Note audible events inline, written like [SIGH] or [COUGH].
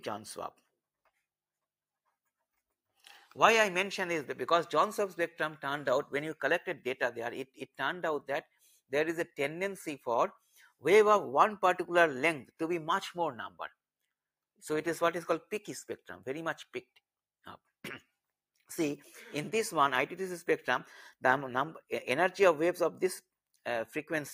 John Swab. Why I mention is that because john spectrum turned out when you collected data there, it, it turned out that there is a tendency for wave of one particular length to be much more number. So, it is what is called picky spectrum, very much picked up. [CLEARS THROAT] See, in this one ITTC spectrum, the energy of waves of this uh, frequency